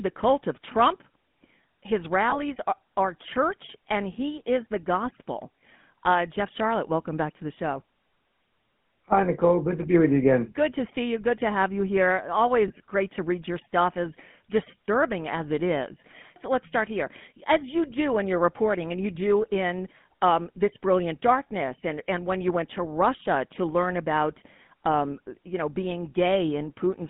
the Cult of Trump. His rallies are, are church, and he is the gospel. Uh, Jeff Sharlet, welcome back to the show. Hi, Nicole. Good to be with you again. Good to see you. Good to have you here. Always great to read your stuff, as disturbing as it is. So let's start here. As you do in your reporting, and you do in um, This Brilliant Darkness, and, and when you went to Russia to learn about um, you know, being gay in Putin's